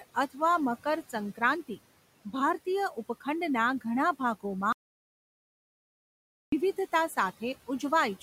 અથવા મકર સંક્રાંતિ ભારતીય ઉપખંડના ઘણા ભાગોમાં વિવિધતા સાથે ઉજવાય